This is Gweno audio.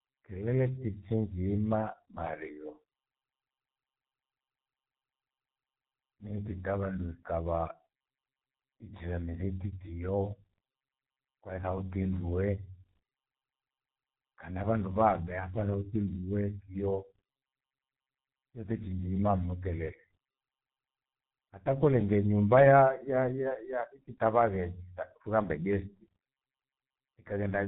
Kelele tichinjiima mario, ni iti ta vandu ikawa ichea niriki kio kwa thauti ndue, kana vandu va vea kwa utindue kio utichiinjima mno kelele. Ata kolenge nyumba ya-ya iki ta vaghenyi kuvambe gesti. Ikaghenda